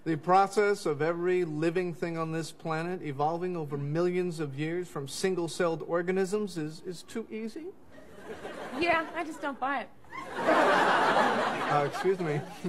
the process of every living thing on this planet evolving over millions of years from single celled organisms is, is too easy? Yeah, I just don't buy it. Uh, excuse me.